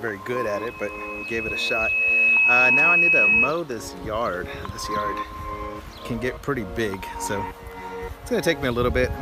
very good at it, but gave it a shot. Uh, now I need to mow this yard. This yard can get pretty big, so it's gonna take me a little bit. I'm